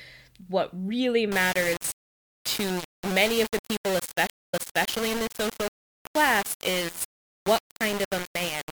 what really matters to many of the people, especially in this social class, is what kind of a man